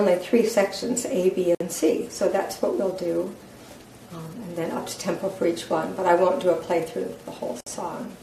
only three sections, A, B, and C, so that's what we'll do, um, and then up to tempo for each one, but I won't do a playthrough of the whole song.